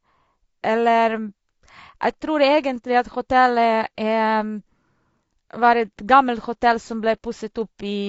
Eller jeg tror egentlig at hotellet er var et gammel hotell som ble pusset opp i